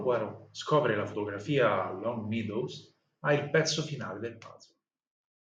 Poirot scopre la fotografia a Long Meadows, ha il pezzo finale del puzzle.